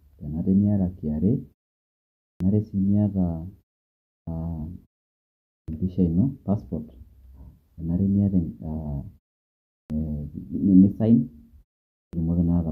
enare niata KRA, enare sii niata aa a empisha ino paspot enare niata aa aa nisain, peetumoki naa